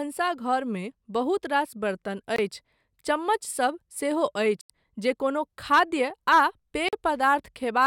भानसघरमे बहुत रास बर्तन अछि, चम्मचसब सेहो अछि जे कोनो खाद्य आ पेय पदार्थ खयबाक